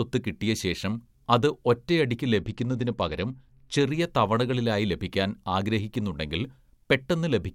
കിട്ടിയശേഷം അത് ഒറ്റയടിക്ക് ലഭിക്കുന്നതിന് പകരം ചെറിയ തവണകളിലായി ലഭിക്കാൻ ആഗ്രഹിക്കുന്നുണ്ടെങ്കിൽ പെട്ടെന്ന് ലഭിക്കുന്ന